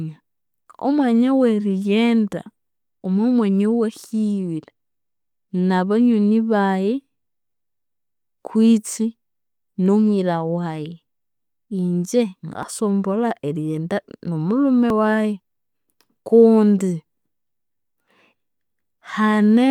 omwanya owerighenda omomwanya owahuwire nabanyoni bayi kwitsi nomwira wayi, inje ngasombolha erighenda nomulhume wayi kundi hanemu